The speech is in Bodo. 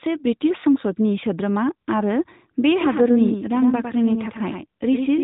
ब्रिटिश संसदनि सोद्रोमा आरो बे हादोरनि रां बाख्रिनि गाहाय, ऋषि